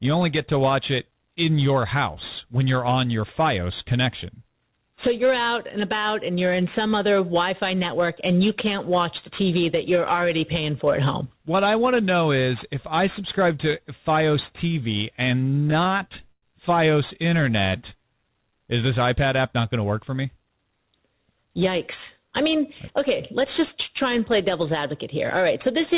you only get to watch it in your house when you're on your FiOS connection. So you're out and about and you're in some other Wi-Fi network and you can't watch the TV that you're already paying for at home. What I want to know is if I subscribe to Fios TV and not Fios Internet, is this iPad app not going to work for me? Yikes. I mean, okay, let's just try and play devil's advocate here. All right, so this